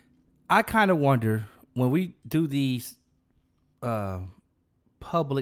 I kind of wonder when we do these uh, public